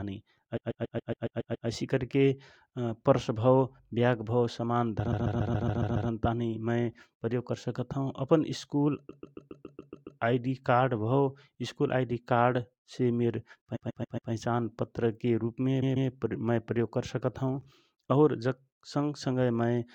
ताँहि ऐसी करके प्रस भव व्याग भव समान धनर ताँहि मय प्रयोग करसकत हौ । अपन स्कुल आइ डि कार्ड भव स्कुल आइ डि कार्ड से मिर पहिचान पत्रके रूपमे मय प्रयोग करसकत हौ । और जक संग संगय मय